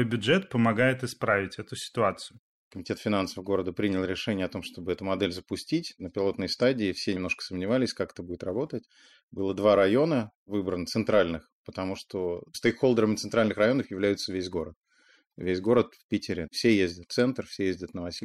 бюджет помогает исправить эту ситуацию. Комитет финансов города принял решение о том, чтобы эту модель запустить на пилотной стадии. Все немножко сомневались, как это будет работать. Было два района выбрано центральных, потому что стейкхолдерами центральных районов являются весь город. Весь город в Питере. Все ездят в центр, все ездят на